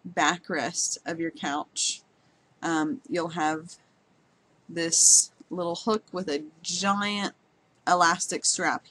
backrest of your couch, um, you'll have this little hook with a giant elastic strap